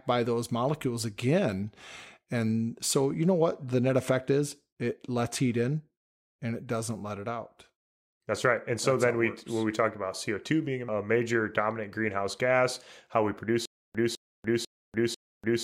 by those molecules again. And so, you know what the net effect is? It lets heat in and it doesn't let it out. That's right. And so That's then we, when we talked about CO2 being a major dominant greenhouse gas, how we produce